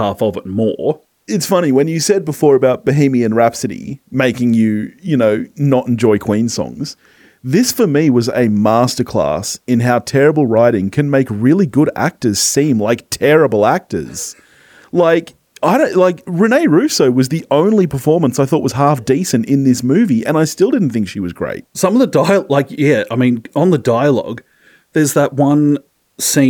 half of it more. It's funny when you said before about Bohemian Rhapsody making you, you know, not enjoy Queen songs. This for me was a masterclass in how terrible writing can make really good actors seem like terrible actors. Like I don't like Rene Russo was the only performance I thought was half decent in this movie, and I still didn't think she was great. Some of the dialogue, like yeah, I mean, on the dialogue, there's that one scene